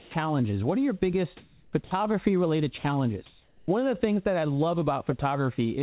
challenges? What are your biggest photography related challenges? One of the things that I love about photography